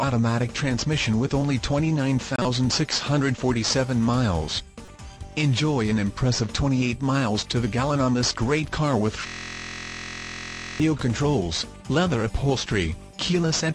automatic transmission with only 29,647 miles. Enjoy an impressive 28 miles to the gallon on this great car with audio controls, leather upholstery, keyless